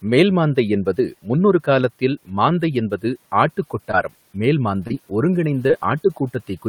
மேல்மாந்தை என்பது முன்னொரு காலத்தில் மாந்தை என்பது ஆட்டு கொட்டாரம் மேல்மாந்தை ஒருங்கிணைந்த ஆட்டுக் கூட்டத்தை